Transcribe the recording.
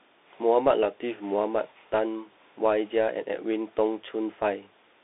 Mohamed Latiff Mohamed Tam Wai Jia and Edwin Tong Chun Fai